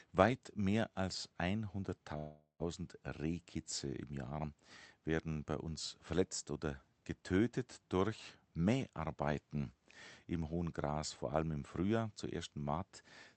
Weit mehr als 100.000 Rehkitze im Jahr werden bei uns verletzt oder getötet durch Mäharbeiten im hohen Gras, vor allem im Frühjahr, zur ersten Maat,